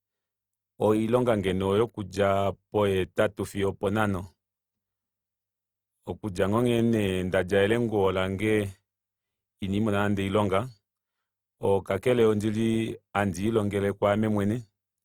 oilonga ngeno yokudja po hetatu fiyo opo nhano okudja nghoo nee dadjalele enguwo lange ina ndimona nande oilonga kakele ondili handiilongele kwaame mwene